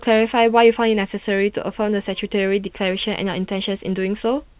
clarify why you found IT necessary to affirm the statutory declaration and your intentions in doing so